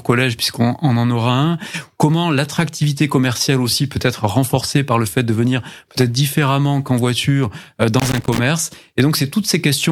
collège puisqu'on en aura un Comment l'attractivité commerciale aussi peut être renforcée par le fait de venir peut-être différemment qu'en voiture dans un commerce Et donc c'est toutes ces questions